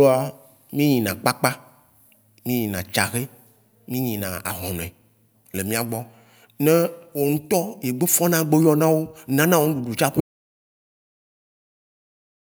mi nyina kpakpa, mi nyina tsaxe, mi nyina ahɔ̃nɛ, le miagbɔ. Ne wo ŋtɔ, e gbe fɔna yɔnawo nanawo ŋɖuɖu tsaƒe